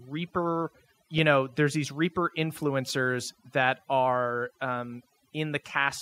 Reaper, you know, there's these Reaper influencers that are um, in the castle